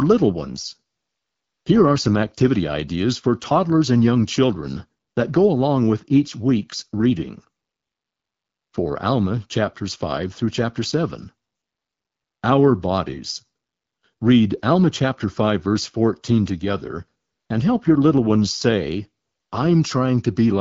Little Ones. Here are some activity ideas for toddlers and young children that go along with each week's reading. For Alma, chapters 5 through chapter 7. Our Bodies. Read Alma chapter 5, verse 14 together and help your little ones say, I'm trying to be